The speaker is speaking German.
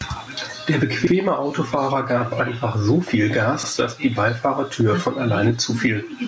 Der bequeme Autofahrer gab einfach so viel Gas, dass die Beifahrertür von alleine zufiel.